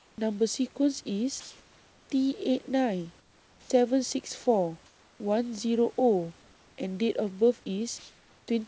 Number sequence IS T eight nine seven six four one Zero O and Date of birth IS twenty